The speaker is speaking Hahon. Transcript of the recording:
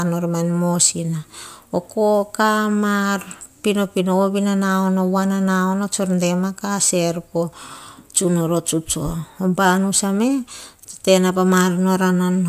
nor ma een mosina. Hokoki ama ar pinopino ovina na-ono voa na-na ono. Dema ka seir poh tsunaro tsutso. Oh banusa me to tena ma ar. Nor anan